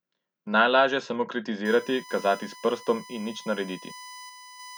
Najlažje je samo kritizirati, kazati s prstom in nič narediti.